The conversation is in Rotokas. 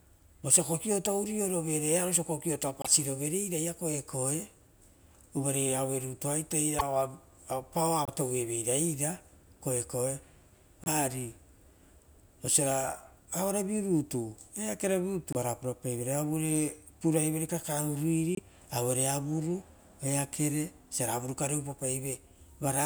Vosia kokioto urorovere ra pasirovere eira ia koekoe. Uvare aue rutu aita eva gorua oava tonevera era koekoe. Vari osira vari eakeravi rutu oara para paivera oiraia kakae ruriri auere avuru oeakere osiravokare opopaive vara